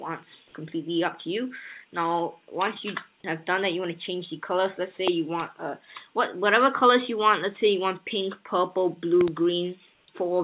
want it's completely up to you now once you have done that you want to change the colors let's say you want uh, what whatever colors you want let's say you want pink purple blue green four